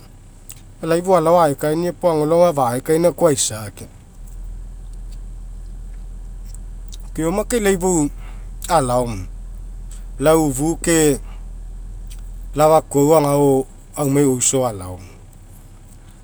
lai fou alao aekania puo agolao aga afaekaina koa aisa keoma. Keoma kai lai foualao muia. Lau ufe ke afakauau agao aumai oiso alao moia.